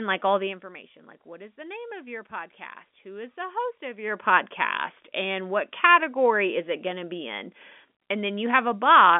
like all the information like what is the name of your podcast who is the host of your podcast and what category is it going to be in and then you have a box